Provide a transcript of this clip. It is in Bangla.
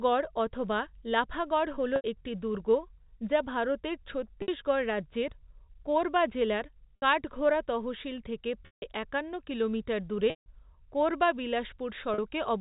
অথবা লাফাগড় হল একটি দুর্গ, যা ভারতের ছত্তিশগড় রাজ্যের, কোরবা জেলার কাঠঘোরা তহসিল থেকে একান্ন কিলোমিটার দূরে, করবা বিলাসপুর সড়কে